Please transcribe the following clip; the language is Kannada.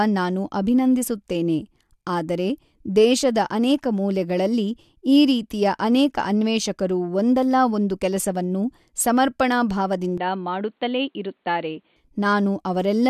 ನಾನು ಅಭಿನಂದಿಸುತ್ತೇನೆ, ಆದರೆ ದೇಶದ ಅನೇಕ ಮೂಲೆಗಳಲ್ಲಿ, ಈ ರೀತಿಯ ಅನೇಕ ಅನ್ವೇಷಕರು ಒಂದಲ್ಲ ಒಂದು ಕೆಲಸವನ್ನು ಸಮರ್ಪಣಾ ಭಾವದಿಂದ ಮಾಡುತ್ತಲೇ ಇರುತ್ತಾರೆ, ನಾನು ಅವರೆಲ್ಲರನ್ನೂ